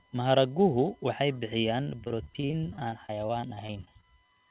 Maharaguhu waxay bixiyaan borotiin aan xayawaan ahayn.